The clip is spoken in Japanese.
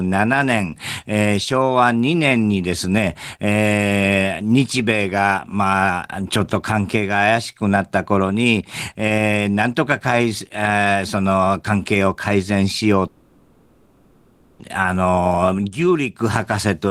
年、えー、昭和2年にですね、えー、日米が、まあ、ちょっと関係が怪しくなった頃に、えー、なんとか改、えー、その、関係を改善しようー、あの、牛陸博士と